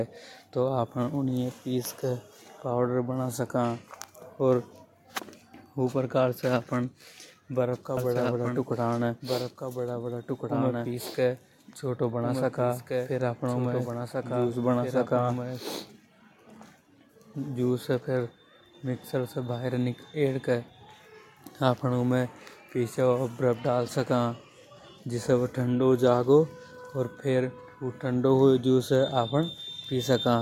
पावडर बना सका। ओर ऊ प्रकार से बर्फ का बड़ा बड़ा टुकड़ा ने पिस के छोटा बना सका। फेर आफ़न उमें जूस ब मना सका, जूस ये बायर हेड के पिस्यो बर्फ डाल सका। जिसे ऊ ठंडो हो जागो जीनिये आफ़न पी सका।